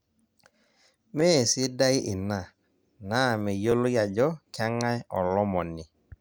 Meesidai ina naa meyioloi ajo keng'ae olomoni.